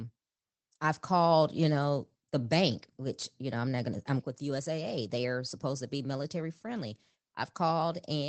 I've called, you know, the bank, which, you know, I'm not going to, I'm with USAA. They are supposed to be military friendly. I've called